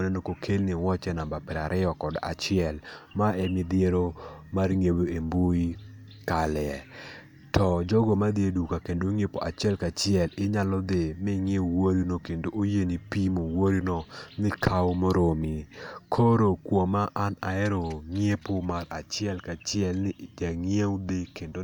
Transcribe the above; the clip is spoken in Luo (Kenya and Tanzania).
yudo ka okelni wuoche namba piero ariyo kod achiel mae e midhiero mar nyiepo e mbui kale. To jogo madhi e duka kendo nyiepo achiel kachiel, inyalo dhi miyier wuorino kendo oyieni pimo wuorino mikaw moromi. Koro kuoma an ahero nyiepo achiel kachiel, ni ja nyiewo dhi kendo